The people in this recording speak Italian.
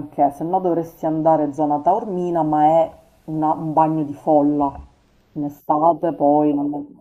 granché, se no dovresti andare zona Taormina, ma è una- un bagno di folla. In estate poi non